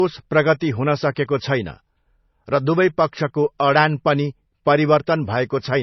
ठोस प्रगति हुन सकेको छैन र दुवै पक्षको अडान पनि परिवर्तन भएको छैन।